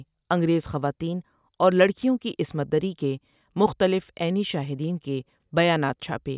انگریز خواتین اور لڑکیوں کی عصمت دری کے مختلف عینی شاہدین کے بیانات چھاپے۔